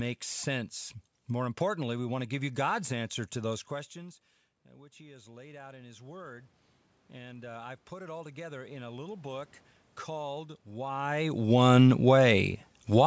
makes sense. More importantly, we want to give you God's answer to those questions, uh, which He has laid out in His Word. And uh, I've put it all together in a little book called Why One Way.